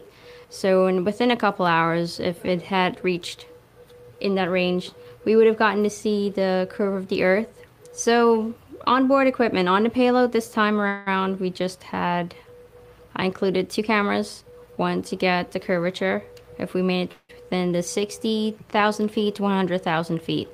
So, in, within a couple hours, if it had reached in that range, we would have gotten to see the curve of the Earth, so onboard equipment on the payload this time around, we just had, I included two cameras, one to get the curvature if we made it within the 60,000 feet to 100,000 feet.